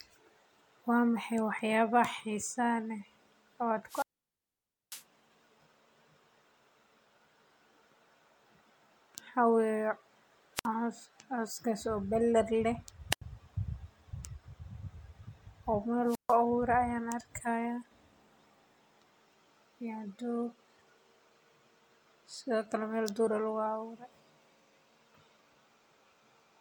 Waa maxay wax yaabaha xiisaha leh oo aad iiga muuqda sawiir wuxuu mujinaaya koox dad wadaaga aqoonta inta lagu jiro waxaa.